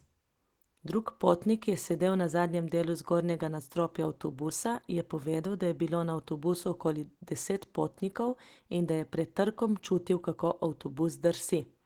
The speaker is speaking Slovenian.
Drug potnik, ki je sedel na zadnjem delu zgornjega nadstropja avtobusa, je povedal, da je bilo na avtobusu okoli deset potnikov in da je pred trkom čutil, kako avtobus drsi.